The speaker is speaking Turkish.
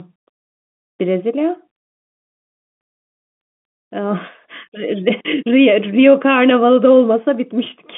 Brezilya? Ah, Rio, Rio Karnavalı da olmasa bitmiştik.